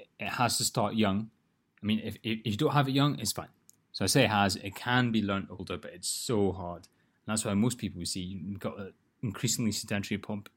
it, has to start young. I mean, if, if you don't have it young, it's fine. So I say it has, it can be learned older, but it's so hard. And that's why most people we see, we've got an increasingly sedentary